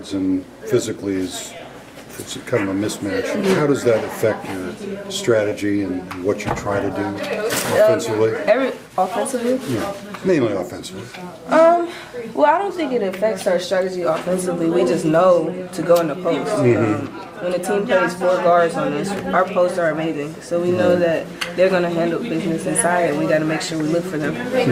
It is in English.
and physically is it's kind of a mismatch. How does that affect your strategy and what you try to do offensively? Um, every, offensively? Yeah, mainly offensively. Um, well, I don't think it affects our strategy offensively. We just know to go in the post. Mm -hmm. um, when the team plays four guards on us, our posts are amazing. So we know that they're going to handle business inside, and we got to make sure we look for them. Mm